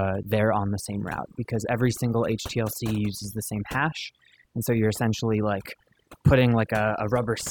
uh, they're on the same route because every single HTLC uses the same hash, and so you're essentially like putting like a, a, rubber